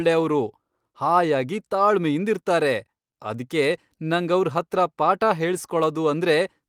ಒಳ್ಳೆಯವ್ರು, ಹಾಯಾಗಿ ತಾಳ್ಮೆಯಿಂದಿರ್ತಾರೆ, ಅದ್ಕೆ ನಂಗವ್ರ್ ಹತ್ರ ಪಾಠ ಹೇಳುಸ್ಕೊಳದು ಅಂದ್ರೆ